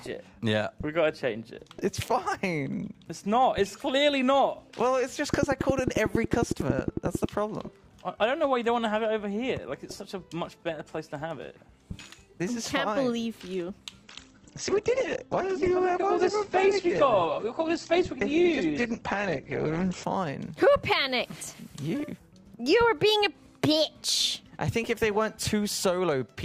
it. Yeah. We gotta change it. It's fine. It's not. It's clearly not. Well, it's just because I called in every customer. That's the problem. I, don't know why you don't want to have it over here. Like it's such a much better place to have it. This I can't fine. believe you. See, we did it. Why did you have all this space before? we got? Look all this space we can if use. You just didn't panic. It would have been fine. Who panicked? You. You were being a bitch. I think if they weren't two solo